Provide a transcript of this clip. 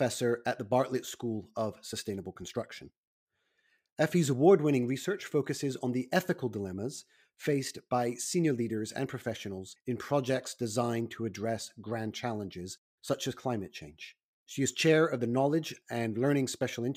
Professor at the Bartlett School of Sustainable Construction. Effie's award winning research focuses on the ethical dilemmas faced by senior leaders and professionals in projects designed to address grand challenges such as climate change. She is chair of the Knowledge and Learning Special